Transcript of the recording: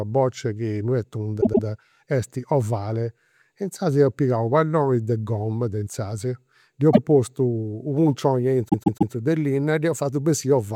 bocia chi non est tunda, est ovale. Inzaras iaus pigau u' palloni de gomma, de inzaras, dd'eus postu u' aintru de linna e dd'iaus fatu bessiri ovale